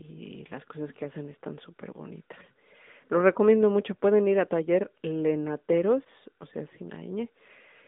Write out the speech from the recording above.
y las cosas que hacen están súper bonitas. Lo recomiendo mucho. Pueden ir a taller lenateros, o sea, sin la ñ,